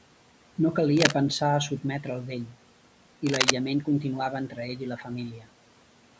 No calia pensar a sotmetre el vell, i l'aïllament continuava entre ell i la família.